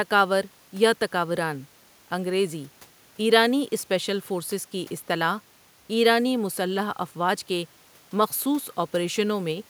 تکاور يا تکاوران انگريزی ايرانی سپيشل فورسز کی اصطلاح ايرانی مسلح افواج کے مخصوص آپریشنوں میں